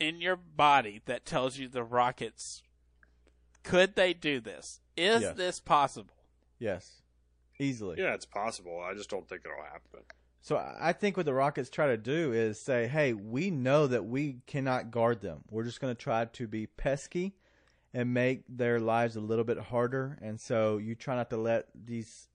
in your body that tells you the Rockets could they do this? Is yes. this possible? Yes. Easily. Yeah, it's possible. I just don't think it'll happen. So I think what the Rockets try to do is say, hey, we know that we cannot guard them. We're just going to try to be pesky and make their lives a little bit harder. And so you try not to let these